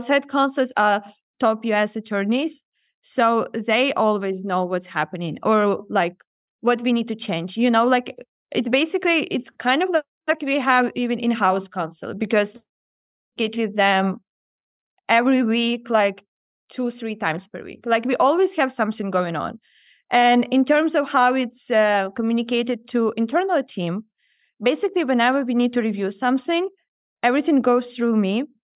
outside counsels are top US attorneys. So they always know what's happening or like what we need to change you know like it's basically it's kind of like we have even in-house counsel because get with them every week like two three times per week like we always have something going on and in terms of how it's uh, communicated to internal team basically whenever we need to review something everything goes through me